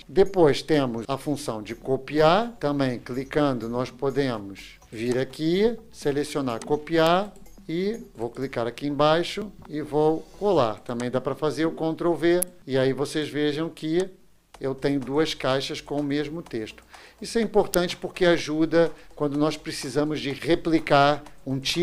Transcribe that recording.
Depois temos a função de copiar, também clicando nós podemos vir aqui, selecionar copiar e vou clicar aqui embaixo e vou colar. Também dá para fazer o Ctrl V e aí vocês vejam que eu tenho duas caixas com o mesmo texto. Isso é importante porque ajuda quando nós precisamos de replicar um